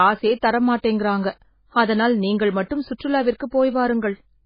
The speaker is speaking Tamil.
காசே தர மாட்டேங்குறாங்க.. அதனால் நீங்கள் மட்டும் சுற்றுலாவிற்கு போய் வாருங்கள்